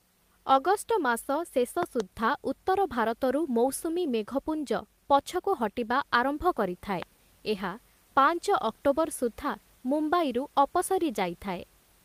August ମାସ ଶେଷ ସୁଦ୍ଧା ଉତ୍ତର ଭାରତରୁ ମୌସୁମୀ ମେଘପୁଞ୍ଜ ପଛକୁ ହଟିବା ଆରମ୍ଭ କରିଥାଏ । ଏହା ପାଞ୍ଚ ଅକ୍ଟୋବର ସୁଦ୍ଧା ମୁମ୍ବାଇରୁ ଅପସରି ଯାଇଥାଏ ।